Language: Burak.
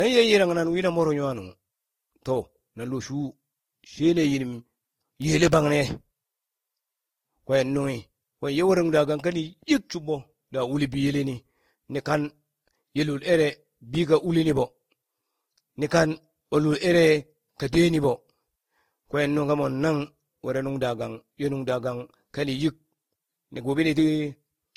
Nan ye yirang nuŋ yina moro nwa nuŋ to nanlo shu shene yini yele bangne kwen nunghi. kwen ye were nuŋ dagang kani yiik shuɓɓo! da uli biyeleni ni kan ye lul ere bika uliniɓo, nikan ɓa lul ere ka deni ɓo kwen nungka mon nang were nuŋ dagang ye nung dagang kani yik ni wuɓini tii